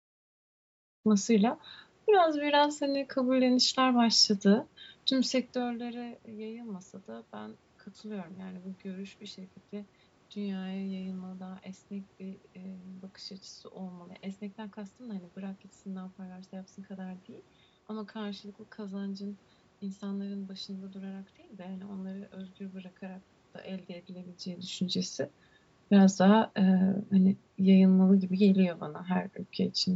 da ortaya çıkmasıyla biraz biraz hani kabullenişler başladı. Tüm sektörlere yayılmasa da ben katılıyorum. Yani bu görüş bir şekilde dünyaya yayılmalı, daha esnek bir e, bakış açısı olmalı. Esnekten kastım da hani bırak gitsin ne yaparlarsa yapsın kadar değil. Ama karşılıklı kazancın insanların başında durarak değil de yani onları özgür bırakarak da elde edilebileceği düşüncesi biraz daha e, hani yayılmalı gibi geliyor bana her ülke için,